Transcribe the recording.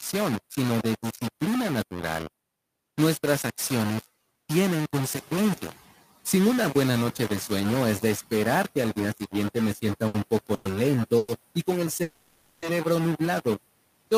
condenación, sino de disciplina natural. Nuestras acciones tienen consecuencias. Sin una buena noche de sueño es de esperar que al día siguiente me sienta un poco lento y con el cerebro nublado.